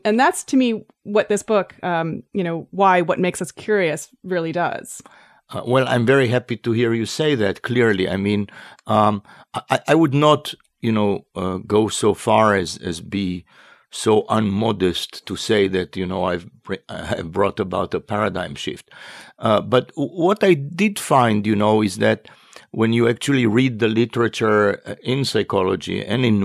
and that's to me what this book, um, you know, why what makes us curious really does. Uh, well, I'm very happy to hear you say that clearly. I mean, um, I, I, would not, you know, uh, go so far as as be so unmodest to say that you know I've I have brought about a paradigm shift. Uh, but what I did find, you know, is that when you actually read the literature uh, in psychology and in